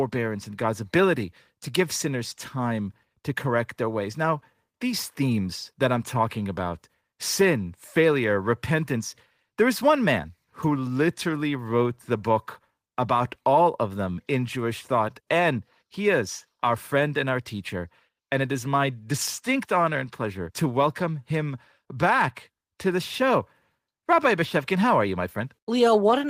forbearance and God's ability to give sinners time to correct their ways. Now, these themes that I'm talking about sin, failure, repentance there is one man who literally wrote the book about all of them in Jewish thought, and he is our friend and our teacher. And it is my distinct honor and pleasure to welcome him back to the show. Rabbi Bashevkin, how are you, my friend? Liel, what an